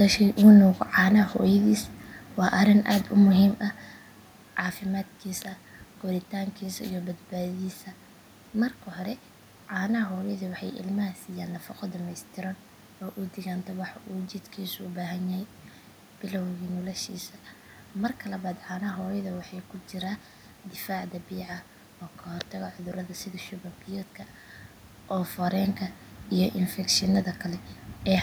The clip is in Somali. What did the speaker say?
dhashay uu nuugo caanaha hooyadiis waa arrin aad u muhiim ah caafimaadkiisa, koritaankiisa iyo badbaadadiisa. Marka hore caanaha hooyadu waxay ilmaha siiyaan nafaqo dhamaystiran oo u dhiganta waxa uu jidhkiisu u baahan yahay bilowgii noloshiisa. Marka labaad caanaha hooyada waxaa ku jira difaac dabiici ah oo ka hortaga cudurrada sida shuban biyoodka, oof wareenka iyo infekshinnada kale ee